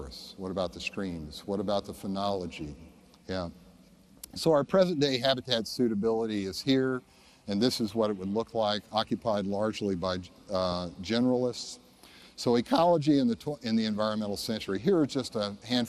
forests? What about the streams? What about the phenology? Yeah. So our present day habitat suitability is here, and this is what it would look like, occupied largely by uh, generalists so ecology in the, in the environmental century. Here are just a handful